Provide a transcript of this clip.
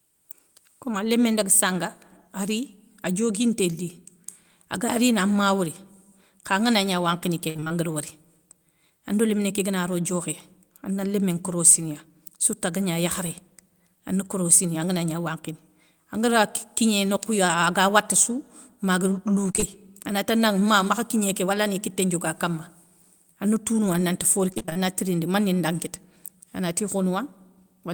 Komi a lémé ndaga sanga a ri, a dioguinté li, agarini amma wori kha anganagna wankhini kénŋa ma angari wori. Ando léminé ké gana ro diokhé, ana lémé nkorossini ya, sourta gagna yakharé, ane korossini ya anganagna wankhini angara kigné nokhou ya aga wata sou, maga louké anatanda ma makha kigné ké walani kité ndioga kama, ana touna nanti fora kita ana tirindi mané nda kitaanati khonouwa,